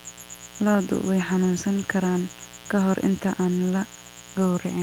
Lo'du way xanuunsan karaan ka hor inta aan la gowracin.